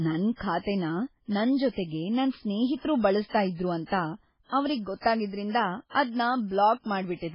ನನ್‌ ಖಾತೆನ ನನ್‌ ಜೊತೆಗೆ ನನ್ ಸ್ನೇಹಿತ್ರೂ ಬಳಸ್ತಾ ಇದ್ರು ಅಂತ ಅವ್ರಿಗ್ ಗೊತ್ತಾಗಿದ್ರಿಂದ ಅದ್ನ ಬ್ಲಾಕ್‌ ಮಾಡ್ಬಿಟಿದಾರೆ.